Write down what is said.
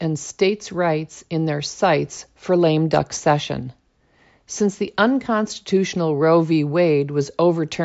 and states' rights in their sights for lame duck session. Since the unconstitutional Roe v. Wade was overturned